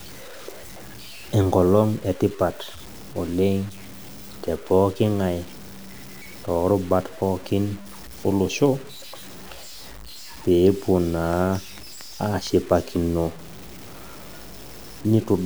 enkolong e tipat oleng' te pooki ng'ae torubat pooki olosho, eepuo naa ashipakino